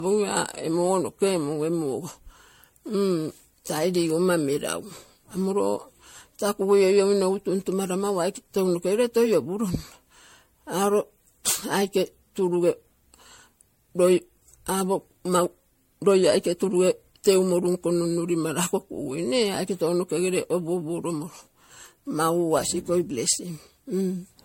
aposigui aga eemu noke omum emuogo. Mmm tai rigomma meragu moro taa kugui lolouinogu tuntumara mau aike tounokai kegere toi opuroma. Aaro aike turuge roi apo mau loi aike turuge teumo runko nunnurimara ako kugui. Nnee aike tounokegere opuopu oromoru, magugasi ikoi blessing mm